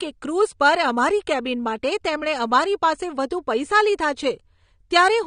કે ક્રૂઝ પર અમારી કેબિન માટે તેમણે અમારી પાસે વધુ પૈસા લીધા છે, ત્યારે